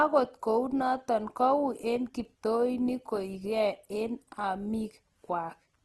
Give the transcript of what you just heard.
Angot kounotok, kou eng kiptoinik koet gee eng amiik kwaak.